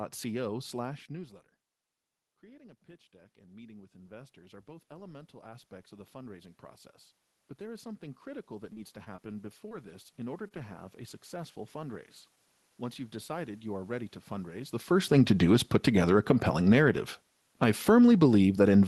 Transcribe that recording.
atrium.co/newsletter. Creating a pitch deck and meeting with investors are both elemental aspects of the fundraising process, but there is something critical that needs to happen before this in order to have a successful fundraise. Once you've decided you are ready to fundraise, the first thing to do is put together a compelling narrative. I firmly believe that investors